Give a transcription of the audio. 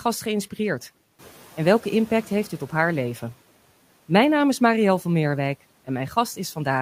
gast geïnspireerd? En welke impact heeft dit op haar leven? Mijn naam is Marielle van Meerwijk en mijn gast is vandaag